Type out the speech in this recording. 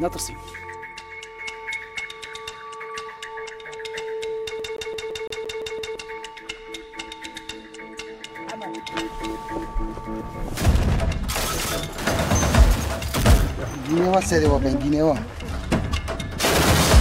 ترسي دينيوا سيدي وبين دينيوا